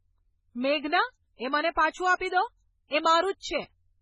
મેઘના, તે મને પાછું આપી દો. એ મારું જ છે!